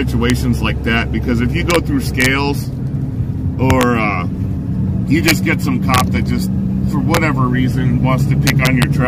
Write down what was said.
situations like that because if you go through scales or uh, you just get some cop that just for whatever reason wants to pick on your truck